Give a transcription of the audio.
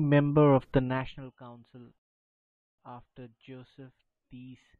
member of the National Council after Joseph Deiss'